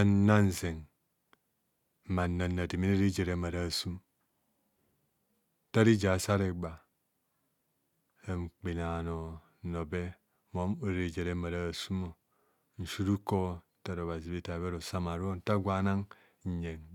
rademene nanze ma nang rademene reje remare aasum nta reje asa regba mkpene bhanoo no mum ora rejr remare aasum nsi ruko. Nthar obhazi bhero samaru nta nang nyeng